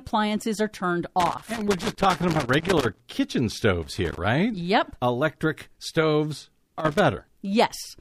appliances are turned off. And we're just talking about regular kitchen stoves here, right? Yep. Electric stoves are better. Yes.